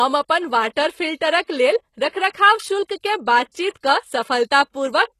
हम अपन वाटर फिल्टरक लेल रखरखाव शुल्ककेँ बातचीत कऽ सफलतापूर्वक